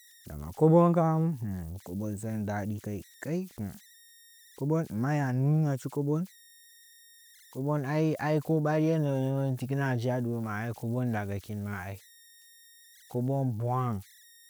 Dama kobon kam kobon sɚn daɗi kaikai hmm kobon maya nɨn ningɚchi kobou kobou ai ai ko ɓari nɚɚ tikina dzɨ a ɗɨwo ma ai kobou ndagɚkin ma ai kobon bwang